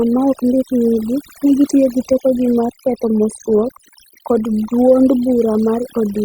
ma ok ondiki nyinggi ni gitiyo gi tekogi mar ketho �mosruoko� kod duond bura mar